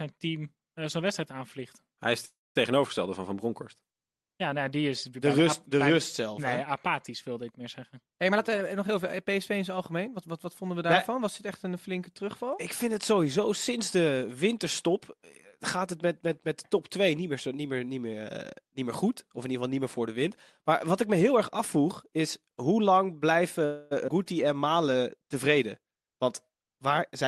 zijn team uh, zo'n wedstrijd aanvliegt. Hij is tegenovergestelde van Van Bronkhorst. Ja, nou, die is... De rust, de rust zelf. Nee, apathisch wilde ik meer zeggen. hey, maar laten we nog heel veel... PSV in zijn algemeen, wat, wat, wat vonden we daarvan? Was dit echt een flinke terugval? Ik vind het sowieso sinds de winterstop gaat het met, met, met de top 2 niet meer, zo, niet, meer, niet, meer, eh, niet meer goed. Of in ieder geval niet meer voor de wind. Maar wat ik me heel erg afvroeg is hoe lang blijven Guti en Malen tevreden? Want waar zijn